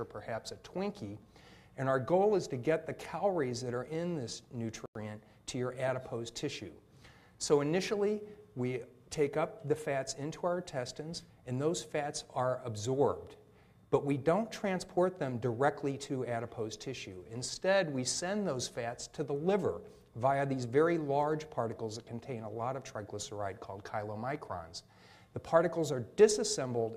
perhaps a Twinkie, and our goal is to get the calories that are in this nutrient to your adipose tissue. So initially, we take up the fats into our intestines, and those fats are absorbed but we don't transport them directly to adipose tissue. Instead, we send those fats to the liver via these very large particles that contain a lot of triglyceride called chylomicrons. The particles are disassembled